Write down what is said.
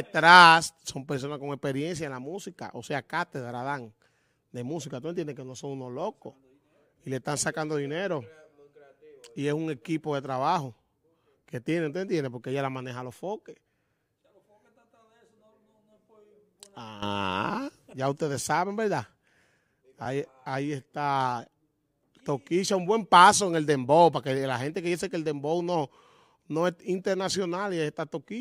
detrás son personas con experiencia en la música, o sea, cátedra dan de música. ¿Tú entiendes que no son unos locos? Y le están sacando dinero. Y es un equipo de trabajo que tienen, ¿tú entiendes? Porque ella la maneja a los foques. Ah, ya ustedes saben, ¿verdad? Ahí, ahí está Toquilla, un buen paso en el dembow, para que la gente que dice que el dembow no, no es internacional y esta Toquilla,